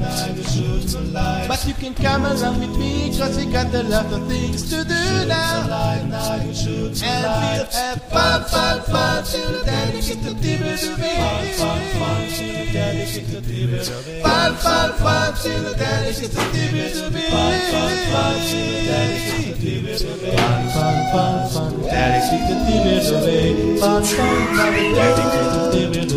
can come along with me Cause we got a lot of things to do now And we'll have fun, fun, fun Till the daddy gets the diver to me Fun, fun, fun Till the daddy gets the diver to me Fun, fun, fun, fun fun, till the diver to me Fun, fun, fun Daddy gets the diver